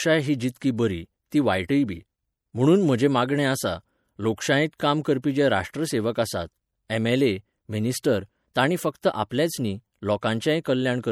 ही जितकी बरी, ती वायटयबी. म्हुणून म्हजें मागणें आसा, लोकशायेंत काम करपी जे राष्ट्रसेवक आसात, एम.एल.ए., मिनिस्टर, तांणी फक्त आपलेंच न्ही, लोकांचेंय कल्याण